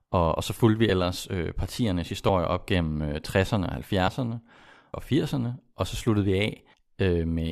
og, og så fulgte vi ellers øh, partiernes historie op gennem øh, 60'erne, 70'erne og 80'erne, og så sluttede vi af øh, med